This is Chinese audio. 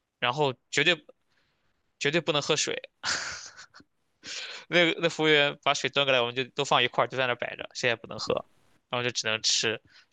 然后绝对绝对不能喝水。那那服务员把水端过来，我们就都放一块儿，就在那儿摆着，谁也不能喝，然后就只能吃，